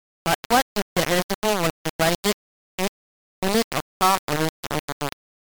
but what if that reservoir was divided between millions of car already on the road